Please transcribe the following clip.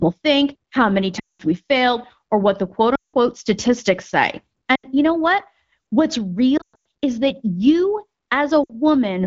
think, how many times we failed, or what the quote unquote statistics say. And you know what? What's real is that you, as a woman,